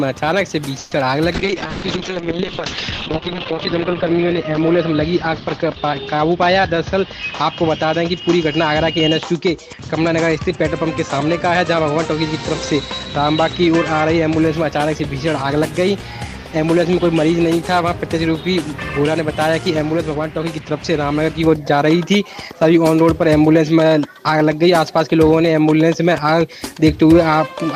में अचानक से भीषण आग लग गई आज की सूचना मिलने पर मौके पर पहुंची दमकल कर्मियों ने एम्बुलेंस में लगी आग पर काबू पाया दरअसल आपको बता दें कि पूरी घटना आगरा के एन के कमला नगर स्थित पेट्रोल पंप के सामने का है जहाँ भगवान टॉकी की तरफ से रामबाग की ओर आ रही एम्बुलेंस में अचानक से भीषण आग लग गई एम्बुलेंस में कोई मरीज नहीं था वहाँ प्रत्यक्ष रूपी भोला ने बताया कि एम्बुलेंस भगवान टॉकी की तरफ से रामनगर की ओर जा रही थी सभी ऑन रोड पर एम्बुलेंस में आग लग गई आसपास के लोगों ने एम्बुलेंस में आग देखते हुए आग